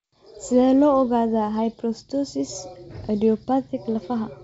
Sidee loo ogaadaa hyperostosis idiopathic lafaha?